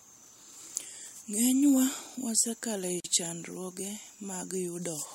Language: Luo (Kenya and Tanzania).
ng'enywa wasekalo e chandruoge mag yudo